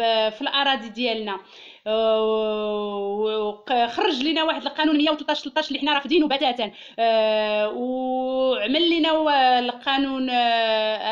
في الأراضي ديالنا وخرج لنا واحد القانون 113 13 اللي حنا رافضينه بتاتا أه، وعمل لنا القانون هذا